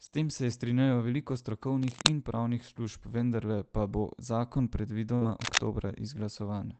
S tem se je strinjalo veliko strokovnih in pravnih služb, vendarle pa bo zakon predvidoma oktobra izglasovan.